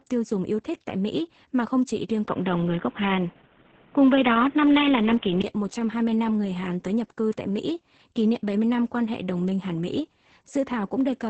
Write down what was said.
tiêu dùng yêu thích tại Mỹ mà không chỉ riêng cộng đồng người gốc Hàn. Cùng với đó, năm nay là năm kỷ niệm 120 năm người Hàn tới nhập cư tại Mỹ, kỷ niệm 70 năm quan hệ đồng minh Hàn-Mỹ. Dự thảo cũng đề cập